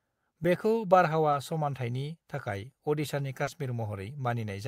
बेखौ बारहावा समानथायनि थाखाय अडिशानि काश्मीर महरै मानिनाय